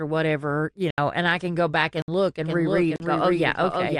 whatever, you know, and I can go back and look and reread and go, oh, yeah, okay.